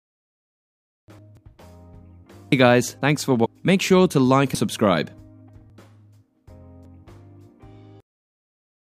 hey guys thanks for make sure to like and subscribe